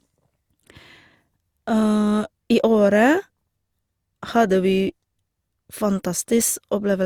I Åre hadde vi fantastisk opplevelse.